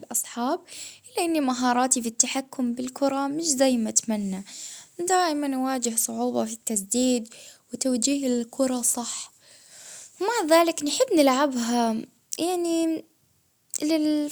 ما عرفت نتحكم في الكرة زي ما نبي، ونخسر في التركيز